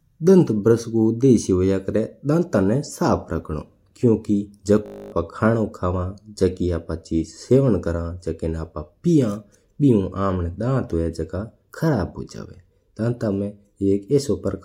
दांत ब्रश कू उद्देश्य हुआ है दाता ना सफ्फ़ रखणू। जेका चीज़ आपां खावा जेका चीज़ रू आपांन सेवन कर जा की चीज़ आपां पीवा बिनू आपरा दात खराब हो सका है। तूं दंतब्रश बिन्ना साफ राखणा